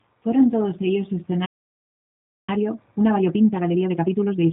Fueron todos ellos escenario una variopinta galería de capítulos de